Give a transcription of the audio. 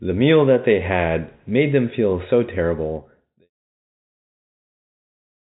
the meal that they had made them feel so terrible, they kind of don't ever want to do that again.